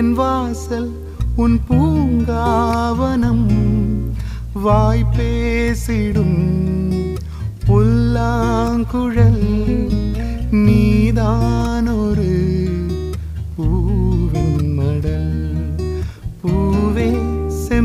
என் வாசல் உன் பூங்காவனம் வாய் பேசிடும் புல்லாங்குழல் நீதானொரு பூவின்